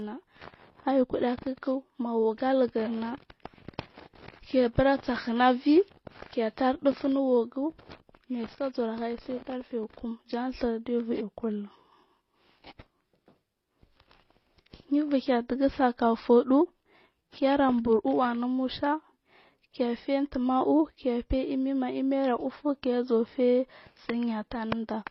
aiyu kud kik mawagulugirna kebur sah evi ke tar dufu unu wagu maya sika zuwa hayi sai karfe kum jan dhir diɓur iaw kullum yebur hay dugu saka fuɗu ker a bur vu anu musha kefe untu ma uu keke imi ma imira ufuh kezuwafe sinyataah ninda.